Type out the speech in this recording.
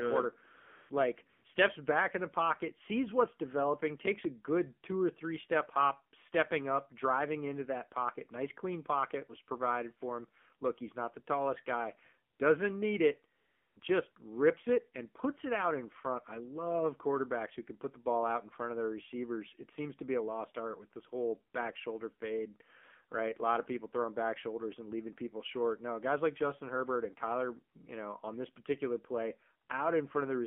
good. quarter. Like, steps back in the pocket, sees what's developing, takes a good two or three step hop, stepping up, driving into that pocket. Nice clean pocket was provided for him. Look, he's not the tallest guy, doesn't need it, just rips it and puts it out in front. I love quarterbacks who can put the ball out in front of their receivers. It seems to be a lost art with this whole back shoulder fade. Right, a lot of people throwing back shoulders and leaving people short. No, guys like Justin Herbert and Kyler, you know, on this particular play, out in front of the